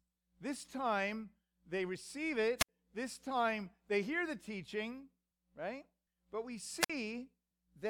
This time they receive it. This time they hear the teaching, right? But we see